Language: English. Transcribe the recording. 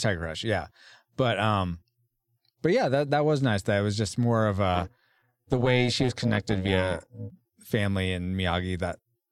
tiger crush. Yeah, but um, but yeah, that that was nice. That was just more of a the way she was connected via family and Miyagi. That